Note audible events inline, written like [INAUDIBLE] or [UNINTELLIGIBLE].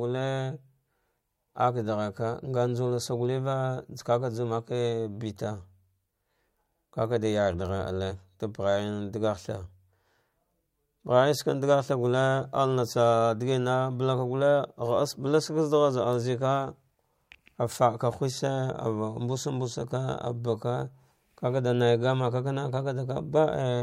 gulle ah ane ɗagharka, nga njulla tsaka gulva ka ka ju make beta, ka kaɗa yarva ghar alte ɗa pagharyam ɗagah pagha yartsavan [UNINTELLIGIBLE] balasava ah fa ɗava ghesa av mbus mbusaka ah baka kakaɗa maigamaka kana kakada nai gammmaka kami kakava ka ba